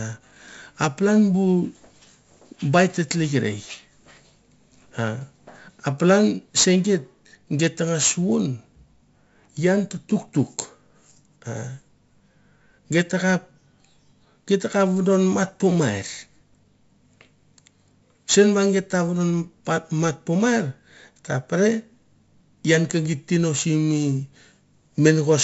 a palan bu bai te tlekrei, a palan se geit, geit tangas suvon ian ta tuktuk an geit ta kap vodon mat po mair. sen va geit ta vodon mat por mair et ta pre ian ke geit tino simi menagos